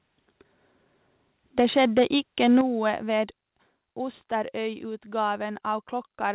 Det skjedde ikke noe ved Osterøyutgaven av Klokkarvik